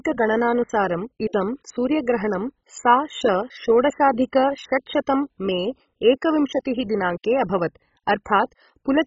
आधुनिकगणनानुसारम्, इदं सूर्यग्रहणं सा.श. षोडशाधिक षट्शतं मे एकविंशतिः दिनाङ्के अभवत्, अर्थात्